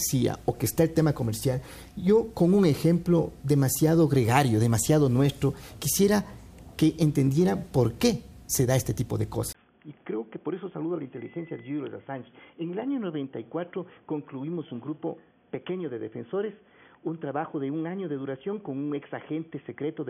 CIA o que está el tema comercial, yo con un ejemplo demasiado gregario, demasiado nuestro, quisiera que entendiera por qué se da este tipo de cosas. Y creo que por eso saludo a la inteligencia de Julius Assange. En el año 94 concluimos un grupo pequeño de defensores, un trabajo de un año de duración con un ex agente secreto